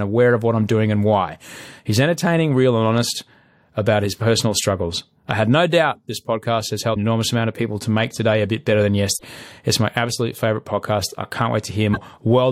aware of what I'm doing and why. He's entertaining, real, and honest about his personal struggles. I had no doubt this podcast has helped an enormous amount of people to make today a bit better than yesterday. It's my absolute favorite podcast. I can't wait to hear Well